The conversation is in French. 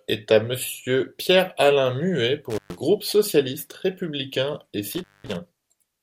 est à Monsieur Pierre-Alain Muet, pour groupe socialiste, républicain et citoyen.